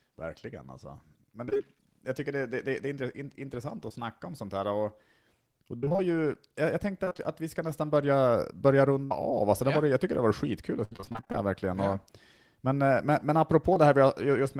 Verkligen alltså. Men det, jag tycker det, det, det är intressant att snacka om sånt här. Och, och du har ju, jag, tänkte att, att vi ska nästan börja, börja runda av. Alltså det ja. var, jag tycker det var skitkul att sitta och snacka verkligen. Ja. Och, men, eh, men, men apropå det här just med